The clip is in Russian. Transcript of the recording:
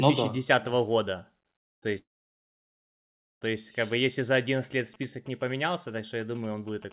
2010 ну, да. года. То есть, То есть, как бы, если за 11 лет список не поменялся, так что я думаю, он будет